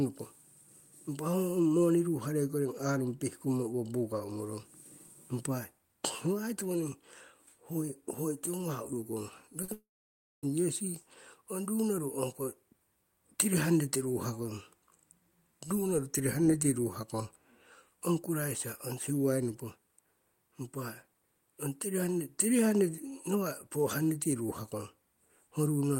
menunopo impa ho ong moni ruharei koring arung pihkummo owo buka umurong. Impa ho aii tiwoning, hoi hoi tiwo ngawah urukong. Roki yesi ong ruu noru ongko tiri hanreti ruhakong, ruu noru tiri hanreti ruhakong ong kuraisa ong siuwai nopo. Impa tiri hanreti nawa' po hanreti yi ruhakong ho ruu